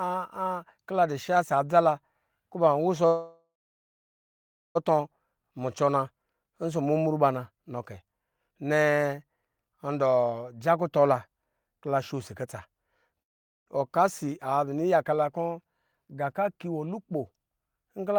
kɔla dɔ sha ɔsɔ adza la kɔ banza wusɔ atɔ mucɔ na ɔsɔ mmumru ba nɔ kɛ, nɛɛ ndɔ ja kutɔ la kɔ la shoshi kutsa ɔka si abini yaka la kɔ nga kɔ akiwɔ lukpo nkɔ la